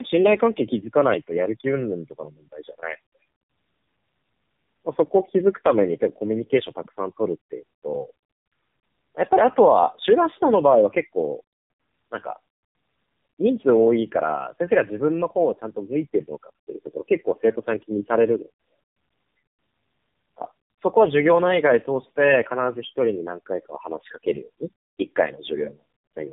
ず信頼関係築かないとやる気云々とかの問題じゃない。まあ、そこを築くために、とにかくコミュニケーションをたくさん取るっていうのと、やっぱりあとは、集団指導の場合は結構、なんか、人数多いから、先生が自分の方をちゃんと向いてるのかっていうところ、結構生徒さん気にされるのか。そこは授業内外通して必ず一人に何回かは話しかけるように、一回の授業の前後